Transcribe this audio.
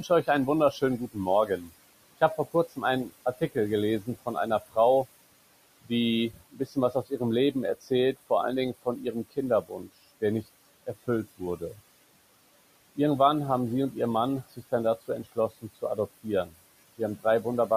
wünsche euch einen wunderschönen guten Morgen. Ich habe vor kurzem einen Artikel gelesen von einer Frau, die ein bisschen was aus ihrem Leben erzählt, vor allen Dingen von ihrem Kinderwunsch, der nicht erfüllt wurde. Irgendwann haben sie und ihr Mann sich dann dazu entschlossen zu adoptieren. Sie haben drei wunderbare